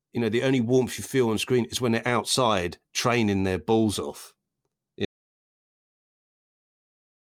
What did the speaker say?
you know the only warmth you feel on screen is when they're outside training their balls off you